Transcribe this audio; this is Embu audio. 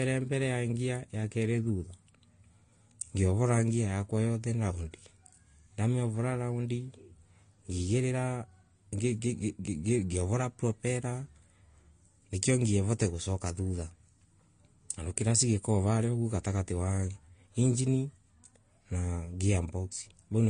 mbere mbere ngia ya jeri thutha. Ngiovara ngear yakua yothe raundi. Ndovorab raundi ngigirirangioverera propella. nikio ngear ivote gucaka thutha nondu kirasi gikoragwa ki varia uguo gatagati ka engine na gear box. Vau